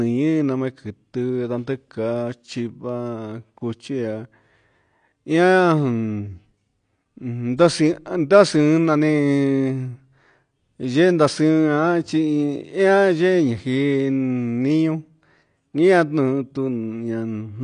meen ñeen nama quiti randa cachi caa cuichian ian ujun ndasi nani yee ndasi ian chi ian yei niun nian